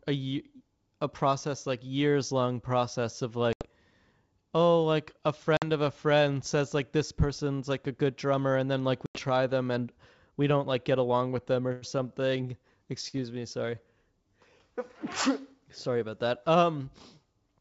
a a process like years long process of like oh like a friend of a friend says like this person's like a good drummer and then like we try them and we don't like get along with them or something excuse me sorry Sorry about that. Um,